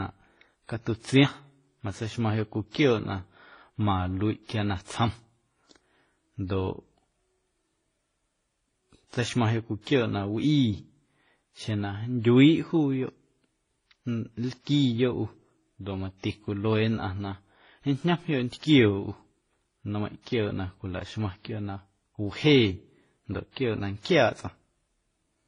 catutsiaⁿ matseixmaⁿyoꞌ cwii quiooꞌ na maluiꞌ quia natsjom ndoꞌ tseixmaⁿyoꞌ cwii quiooꞌ na wꞌii xeⁿ na ndyuiiꞌ juuyoꞌ nlquiiyoꞌ ꞌu ndoꞌ mati cwilue nnꞌaⁿ na ñjñomyoꞌ ntquioo ꞌu nmeiⁿꞌ quiooꞌ na cwilaxmaⁿ quiooꞌ na wjee ndoꞌ quiooꞌ na nquiaaꞌ tsꞌaⁿ.